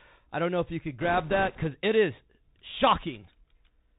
I don't know if you could grab that because it is shocking.